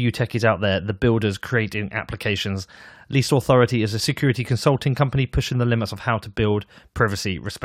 you techies out there, the builders creating applications. Least Authority is a security consulting company pushing the limits of how to build privacy respecting